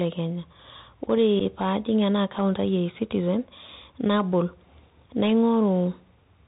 le kenya ore paa ajing ena account ai eh e citizen naabol naingoru